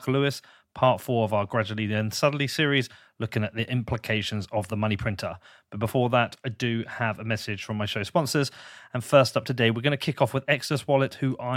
Lewis, part four of our Gradually Then Suddenly series, looking at the implications of the money printer. But before that, I do have a message from my show sponsors. And first up today, we're going to kick off with Exodus Wallet, who I